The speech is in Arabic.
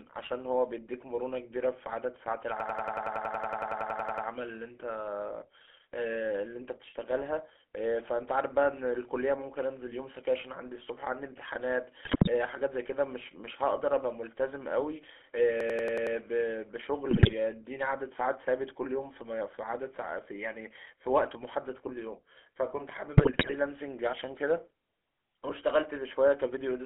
عشان هو بيديك مرونه كبيره في عدد ساعات العمل اللي انت آه، اللي انت بتشتغلها آه، فانت عارف بقى ان الكليه ممكن انزل يوم سكاشن عندي الصبح عندي امتحانات آه، حاجات زي كده مش مش هقدر ابقى ملتزم قوي آه، ب- بشغل يديني عدد ساعات ثابت كل يوم في م- في عدد ساعات في يعني في وقت محدد كل يوم فكنت حابب الفريلانسنج عشان كده واشتغلت في شوية كفيديو